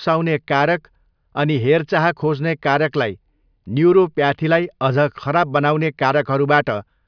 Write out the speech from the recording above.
उक्साउने कारक, अनि हेरचाह खोज्ने कारकलाई न्यूरोप्याथीलाई अझ खराब बनाउने कारकहरूबाट